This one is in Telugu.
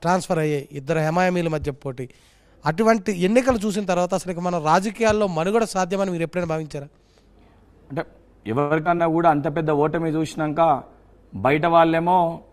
ట్రాన్స్ఫర్ అయ్యాయి ఇద్దరు హెమాయమీల మధ్య పోటీ అటువంటి ఎన్నికలు చూసిన తర్వాత అసలు మన రాజకీయాల్లో మనుగడ సాధ్యమని మీరు ఎప్పుడైనా భావించారా అంటే ఎవరికన్నా కూడా అంత పెద్ద ఓటమి చూసినాక బయట వాళ్ళేమో